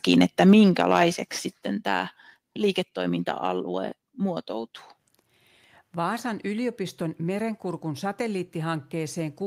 että minkälaiseksi sitten tämä liiketoiminta-alue muotoutuu. Vaasan yliopiston Merenkurkun satelliittihankkeeseen